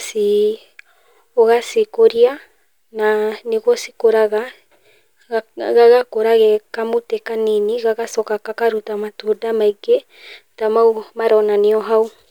ũgaci ũgacikũrĩa, nĩguo cikũraga, gagakura ge kamũtĩ kanini, gagacoka gakaruta matunda maingĩ ta mau maronanio hau.